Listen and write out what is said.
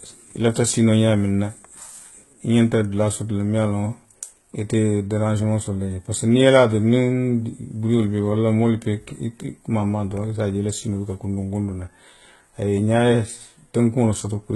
i lafita siinoo la ňaamiŋ na, i ňanta dulaa soto la miŋ ye a loŋ, ite deransomaŋo soto la jee. parisiko niŋ i ye i laa jee, niŋ buruwiyoolu be i baala, walla moo le ka i ki, i ki. ke, i maamaŋ doruŋ, i se a je i la siinoo bukara kuntuŋ kuntuŋ na le a ye ňaala tenkuŋo le soto puru